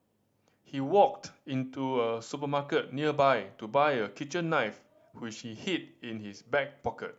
he walked into a supermarket nearby to buy a kitchen knife which he hid in his back pocket